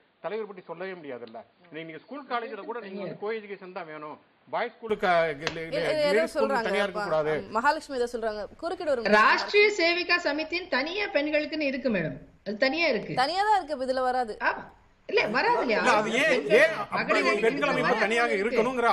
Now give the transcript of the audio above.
தலைவர் பற்றி சொல்லவே முடியாது இல்ல நீங்க ஸ்கூல் காலேஜ்ல கூட நீங்க வந்து கோ எஜுகேஷன் தான் வேணும் பாய்ஸ் ஸ்கூலுக்கு சொல்றாங்க மகாலட்சுமி இதை சொல்றாங்க குறுக்கிட ஒரு ராஷ்டிரிய சேவிகா சமிதியின் தனியா பெண்களுக்குன்னு இருக்கு மேடம் அது தனியா இருக்கு தனியா தான் இருக்கு இதுல வராது இல்ல வராது இல்லையா அது ஏன் ஏன் அப்படி ஒரு பெண்கள் அமைப்பு தனியாக இருக்கணும்ங்கற